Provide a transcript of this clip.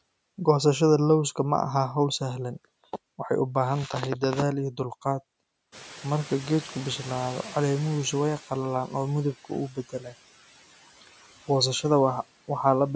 Goosashada lowska ma aha hawl sahlan, waxay u baahan tahay dadaal iyo dulqaad. Marka geedku bislaado, caleemihiisu way qallalaan oo midabkoodu wuu beddelaa. Goosashada waxaa la